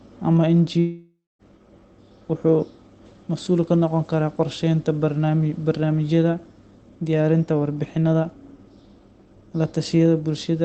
aman NGO. Wuxu masuul kanoqon kara qorsheynta barmamijyada diyarinta warbixinayada latshayado bulshada